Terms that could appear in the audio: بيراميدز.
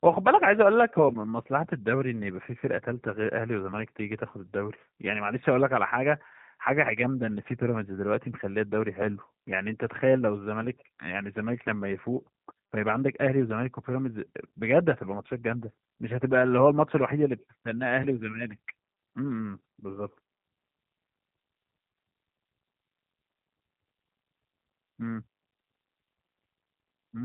واخد بالك عايز اقول لك هو من مصلحة الدوري ان يبقى في فرقة تالتة غير اهلي وزمالك تيجي تاخد الدوري يعني معلش اقول لك على حاجة حاجة جامدة ان في بيراميدز دلوقتي مخليه الدوري حلو يعني انت تخيل لو الزمالك يعني الزمالك لما يفوق فيبقى عندك اهلي وزمالك وبيراميدز بجد هتبقى ماتشات جامدة مش هتبقى اللي هو الماتش الوحيد اللي بتستناه اهلي وزمالك امم إمم، بالظبط امم